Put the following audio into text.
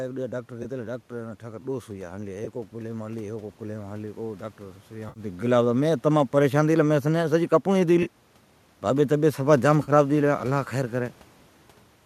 ڈجا ڈاکٹر گیتی آلا۔ ڈاکٹری ڈو سویا ھڑلیا ھیک او کلھیم ھیک او کلھیم، میں سجا پریشان ھتی گل، منین سجی رفنڑیں ھتی گلی۔ بابی جی طبعیت تمام خراب ھتی گلیا للہ خیر کری،